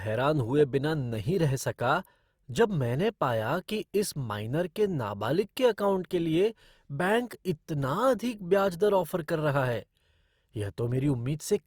हैरान हुए बिना नहीं रह सका जब मैंने पाया कि इस माइनर के नाबालिग के अकाउंट के लिए बैंक इतना अधिक ब्याज दर ऑफ़र कर रहा है! यह तो मेरी उम्मीद से